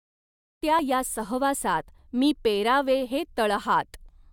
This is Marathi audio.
ओझरत्या या सहवासात मी पेरावे हे तळहात